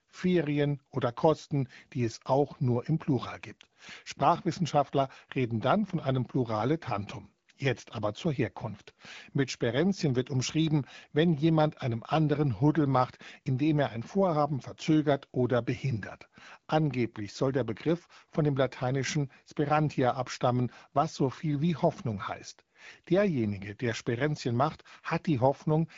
Ferien oder Kosten, die es auch nur im Plural gibt. Sprachwissenschaftler reden dann von einem Plurale Tantum. Jetzt aber zur Herkunft. Mit Sperenzien wird umschrieben, wenn jemand einem anderen Huddel macht, indem er ein Vorhaben verzögert oder behindert. Angeblich soll der Begriff von dem lateinischen Sperantia abstammen, was so viel wie Hoffnung heißt. Derjenige, der Sperenzien macht, hat die Hoffnung,